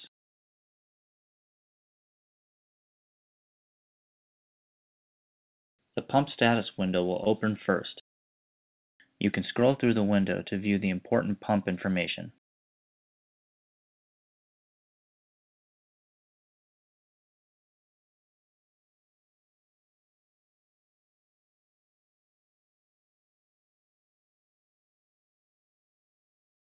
The Pump Status window will open first. You can scroll through the window to view the important pump information.